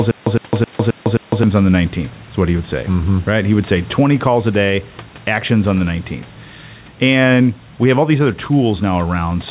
actions on the 19th is what he would say, mm-hmm. right? He would say 20 calls a day, actions on the 19th. And we have all these other tools now around.